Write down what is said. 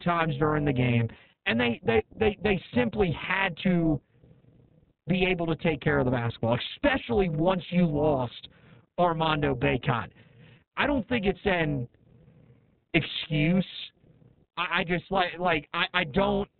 times during the game. And they they they, they simply had to be able to take care of the basketball, especially once you lost Armando Bacot. I don't think it's an excuse. I, I just like like I, I don't